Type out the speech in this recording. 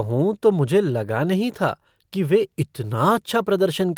कहूँ तो मुझे लगा नहीं था कि वे इतना अच्छा प्रदर्शन